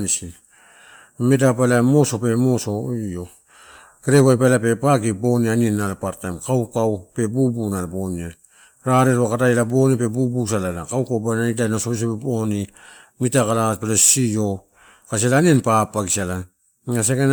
tanisi, medaba moso pe moso io. Kerevai ba pe papagi boniai aniani nalo paparataim, kaukau pe bubu nalo boniai. Rare ro, kadaela bonia pe bubu salala, kaukau bana ida na sobisobi boni mitakala pe sisio kasi ela aniani papagi sala na saikain